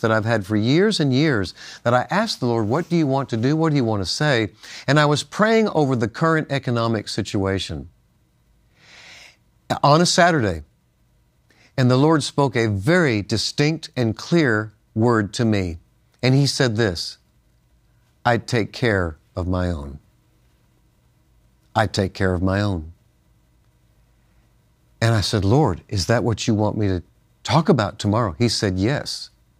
that I've had for years and years that I asked the Lord, what do you want to do? What do you want to say? And I was praying over the current economic situation. On a Saturday, and the Lord spoke a very distinct and clear word to me. And He said this I would take care of my own. I would take care of my own. And I said, Lord, is that what you want me to talk about tomorrow? He said, Yes.